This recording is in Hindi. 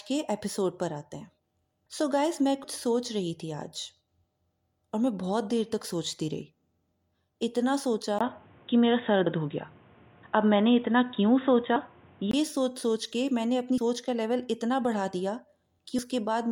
के एपिसोड पर आते हैं सो so गाइस मैं कुछ सोच रही थी आज और मैं बहुत देर तक सोचती रही इतना सोचा कि मेरा सर दर्द हो गया अब मैंने इतना क्यों सोचा ये सोच सोच के मैंने अपनी सोच का लेवल इतना बढ़ा दिया कि उसके बाद